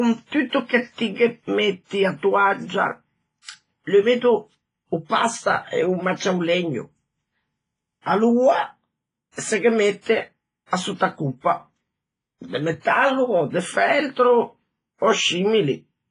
con tutto che ti ghe metti a toaggia, l'umido o passa e o maccia o legno. Aloa se ghe mette e sottacoppe, de metallo ò de feltro ò scimili,